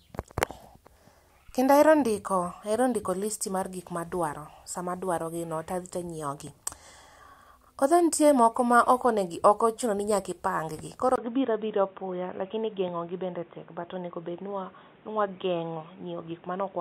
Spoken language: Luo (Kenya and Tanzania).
kendaero ndiko list mar gik madwaro sama adwarogino tadhi tanyiewo gi. Koro nitie moko ma okochuno ni nyakipang gi, kor gibirabira apoya lakini geng'ogi bende tek. But onego obed ni wageng'o nyiewo gik